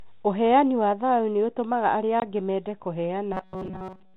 Ũheani wa thayũ nĩ ũtũmaga arĩa angĩ mende kũheana onao